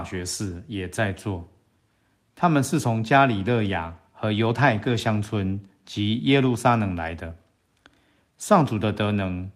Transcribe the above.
学士也在做。他们是从加里勒雅和犹太各乡村及耶路撒冷来的。上主的德能